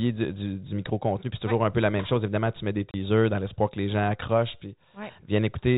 du, micro-contenu. Puis c'est toujours un peu la même chose. Évidemment, tu mets des teasers dans l'espoir que les gens accrochent puis viennent écouter